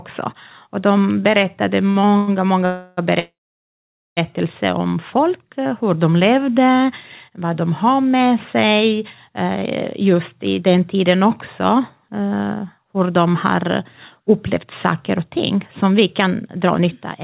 också. Och de berättade många, många berättelser om folk, eh, hur de levde, vad de har med sig, eh, just i den tiden också. Eh, hur de har upplevt saker och ting som vi kan dra nytta